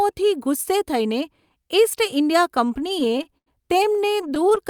ગુસ્સે થઈને, East India કંપનીએ તેમને દૂર